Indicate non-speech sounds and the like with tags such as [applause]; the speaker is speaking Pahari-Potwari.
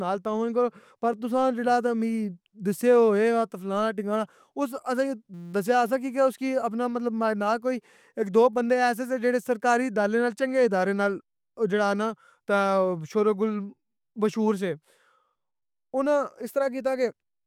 نال تہ [unintelligible] پر تُساں جیڑا تہ مِکی دسّے ہو اے آ تے فلاں اے ڈھمکان اے۔ اُس اساں کی دسیا اساں کی کہ اُسکی اپنا مطلب نا کوئی اک دو بندے ایسے سے جیڑے سرکاری ڈالے نال چنگے ادارے نال جیڑا نہ پے او شوروغل مشہور سے اوناں اِس طرح کیتا کہ